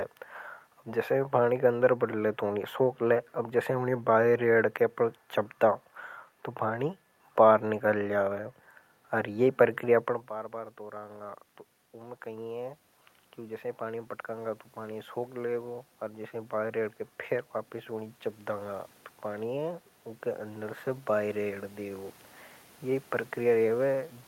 ले जैसे पानी के। फिर बदलेगी तो नहीं सोक ले अब जैसे हम ने बाहर रहे हैं आपके पर चपता हुआ है तो पानी बार निकल जाओ है और। यह प्रक्रिया पर बार-बार दो रहना तो उनके ही है कि जैसे पानी पठकांगा तो पानी सोक लेवे को।